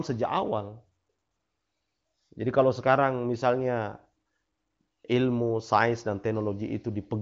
sejak awal. Jadi kalau sekarang misalnya ilmu sains dan teknologi itu dipegang